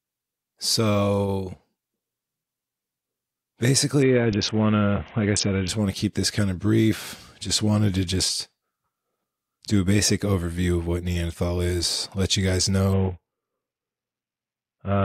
So, basically i just want to like i said i just want to keep this kind of brief just wanted to just do a basic overview of what neanderthal is let you guys know